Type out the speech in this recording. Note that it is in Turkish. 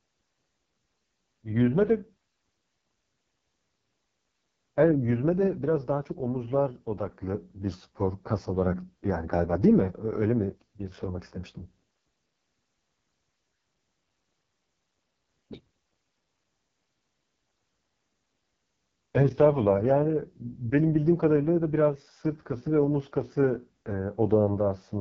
Yüzme de yani yüzme de biraz daha çok omuzlar odaklı bir spor kas olarak yani galiba değil mi? Ö- Öyle mi diye sormak istemiştim. Estağfurullah. Yani benim bildiğim kadarıyla da biraz sırt kası ve omuz kası e, odağında aslında